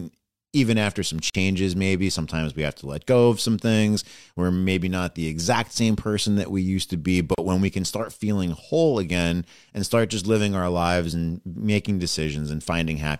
even after some changes, maybe sometimes we have to let go of some things. We're maybe not the exact same person that we used to be, but when we can start feeling whole again and start just living our lives and making decisions and finding